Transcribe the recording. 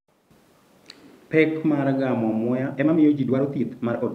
Pek mar gamo muya emamiyo ji dwaro thieth mar od